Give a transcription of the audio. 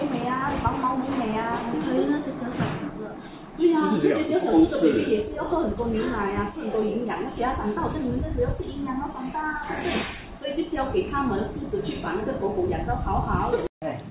毛毛美美啊，还有那些小小首的。对呀，这些小小饰的 baby 也是要喝很多牛奶呀，吃很多营养，让它长大。好像你们这只要吃营养要长大，所以就交给他们负责去把那个狗狗养得好好。哎，